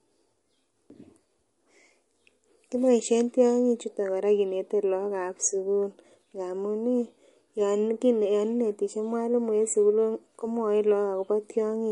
Kiboishen tyonkik chuton Koraa kinete lok ab sukul ngamun iih yo inetishei mwalimu en sukul komwoin Lok akobo tyonkik